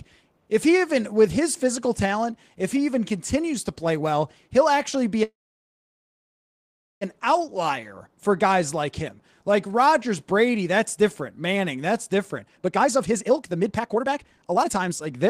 if he even with his physical talent, if he even continues to play well, he'll actually be an outlier for guys like him. Like Rodgers, Brady, that's different. Manning, that's different. But guys of his ilk, the mid pack quarterback, a lot of times like